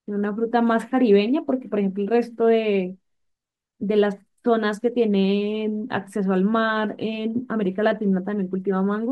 Una fruta más caribeña, porque por ejemplo el resto de, de las zonas que tienen acceso al mar en América Latina también cultiva mango,